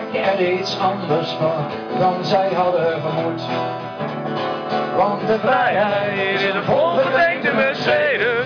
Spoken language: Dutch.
je er iets anders van dan zij hadden vermoed. Want de vrijheid is een volgedekte Mercedes.